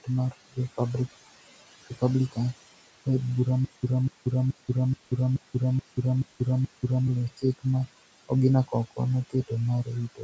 mar jo Republicani e od bura golo chik ma Oginia koko noketo mar rito